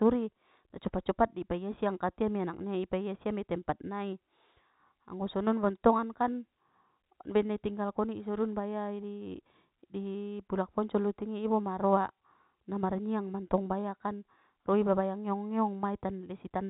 asuri, copat copat dei paias ia iangkat ia mei anak niai ipaias ia mei tempat nai, anggo songon mantongan kan, baen naitinggalkon i isadun baya bulak poncol utingi iboma roa, manarniang mantong baya kan, roiba baya ngeong ngeong ma tan les- i tanda